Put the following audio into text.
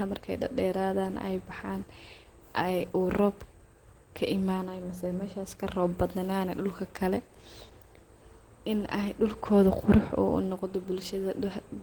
marka ay deradan ay baxan uu rob ka imanaya mise meshas karob badnani melahakale dulka uu qurux noqdho, miraha markas